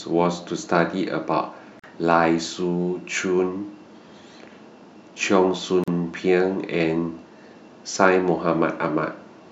was to study about Lai Siu Chiu Cheong Soo Pieng and Syed Mohamed Ahmed